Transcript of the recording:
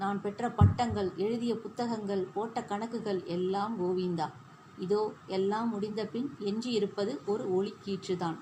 நான் பெற்ற பட்டங்கள் எழுதிய புத்தகங்கள் போட்ட கணக்குகள் எல்லாம் கோவிந்தா இதோ எல்லாம் முடிந்த பின் எஞ்சியிருப்பது இருப்பது ஒரு ஒளிக்கீற்றுதான்